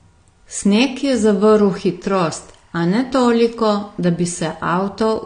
Sneg je zavrl hitrost, a ne toliko, da bi se avto